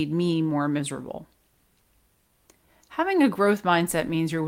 me more miserable. Having a growth mindset means you're